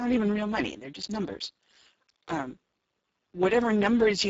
not even real money; they're just numbers. Um, whatever numbers you